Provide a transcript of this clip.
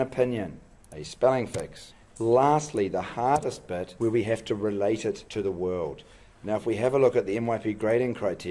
opinion, a spelling fix. Lastly, the hardest bit where we have to relate it to the world. Now, if we have a look at the MYP grading criteria,